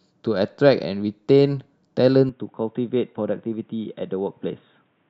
to attract and retain talent to cultivate productivity at workplace